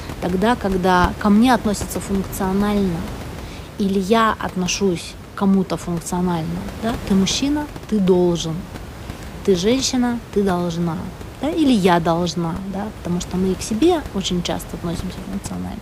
тогда, когда ко мне относятся функционально, или я отношусь к кому-то функционально. Да? Ты мужчина, ты должен. Ты женщина, ты должна. Да? Или я должна, да? потому что мы и к себе очень часто относимся функционально.